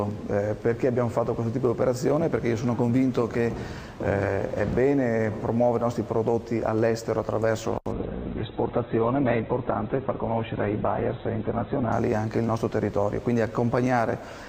Eh, perché abbiamo fatto questo tipo di operazione? Perché io sono convinto che eh, è bene promuovere i nostri prodotti all'estero attraverso l'esportazione, ma è importante far conoscere ai buyers internazionali anche il nostro territorio, quindi accompagnare